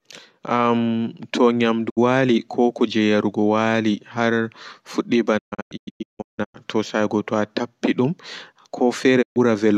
Ammm to nyamdu waali koɓo kuje yarugo waali har fuddi ɓana yidi vonna to saigo toa tappi dum ko fere ɓura